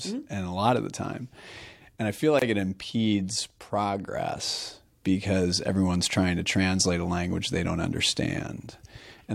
mm-hmm. and a lot of the time, and I feel like it impedes progress because everyone's trying to translate a language they don't understand. And